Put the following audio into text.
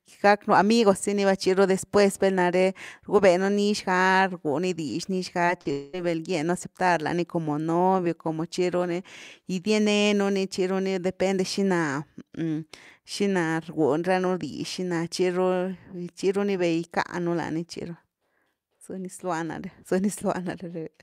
gacknu amigos zy ni va, tchiru después vel nare rgube nú nix ga ni rgwëni dix, nixga tchiru ni vel gienu aceptar lani como novio, como chiru ni gidienenu ni chiru depende xina-xina rgui ra nú dix, xina tchiru-tchiru ni vel gicka nú lani tchiru, zëni zlua nare, zëni zlua nare, revía.